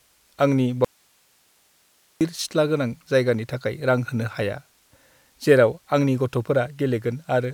आंनि गिदिर सिथ्ला गोनां जायगानि थाखाय रां होनो हाया, जेराव आंनि गथ'फोरा गेलेगोन आरो